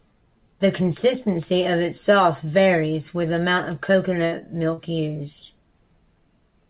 The consistency of its sauce varies with the amount of coconut milk used.